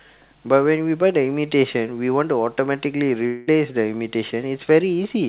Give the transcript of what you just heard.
but when we buy the imitation we want to automatically replace the imitation is very easy